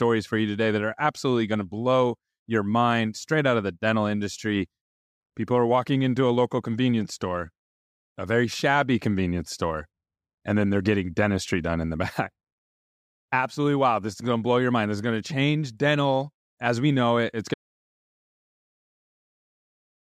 stories for you today that are absolutely going to blow your mind straight out of the dental industry. People are walking into a local convenience store, a very shabby convenience store, and then they're getting dentistry done in the back. Absolutely wow! This is going to blow your mind. This is going to change dental as we know it. It's going sports.